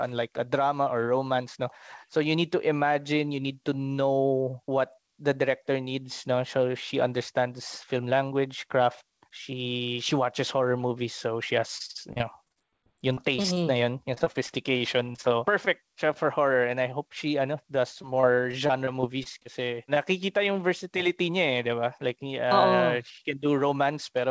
unlike a drama or romance, no. So you need to imagine, you need to know what the director needs, no. So she understands film language, craft, she she watches horror movies so she has you know yung taste mm-hmm. na yun, yung sophistication. So, perfect siya for horror and I hope she ano does more genre movies kasi nakikita yung versatility niya eh, 'di ba? Like eh, uh, she can do romance pero